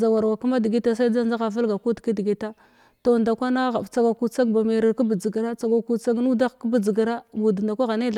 war wa kuma digita sai ndzagha vilga kud kiigit toh nda kwana ah tsaga ku tsag ba meviv kəbadzgira tsaga ku nudagh kəbədzgira bud nda kwagha than